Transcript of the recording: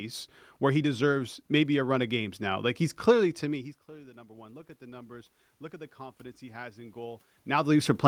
case where he deserves maybe a run of games now. Like he's clearly to me, he's clearly the number one. Look at the numbers, look at the confidence he has in goal. Now the Leafs are